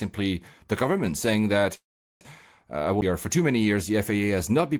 simply the government saying that uh, I will here For too many years, the FAA has not been